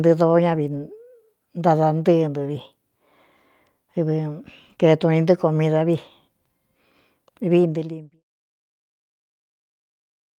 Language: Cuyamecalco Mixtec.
ntɨɨ doo ña vi ntada ntɨɨ ntɨvi dɨvɨ ketun ni ntɨɨko mida vi viintɨ limpiesa vi kɨꞌɨndɨ dɨvɨ